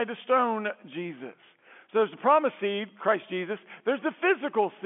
to stone Jesus. So there's the promised seed, Christ Jesus. There's the physical